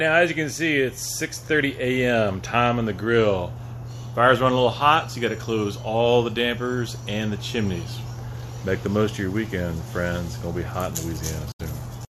now as you can see, it's 6:30 a.m. Time on the grill. Fire's running a little hot, so you got to close all the dampers and the chimneys. Make the most of your weekend, friends. It's gonna be hot in Louisiana soon.